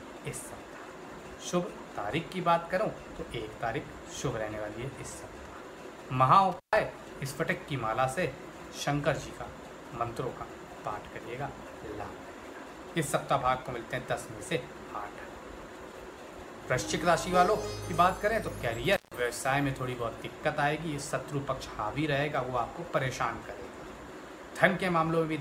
इस सप्ताह शुभ तारीख की बात करूँ तो एक तारीख शुभ रहने वाली है इस सप्ताह महा उपाय स्फटक की माला से शंकर जी का मंत्रों का पाठ करिएगा लाभ इस सप्ताह भाग को मिलते हैं दस में से आठ वृश्चिक राशि वालों की बात करें तो कैरियर व्यवसाय में थोड़ी बहुत दिक्कत आएगी शत्रु पक्ष हावी रहेगा वो आपको परेशान करेगा धन के मामलों में भी